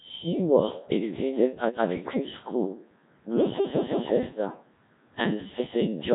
He was educated at The Crypt School, Gloucester, and Saint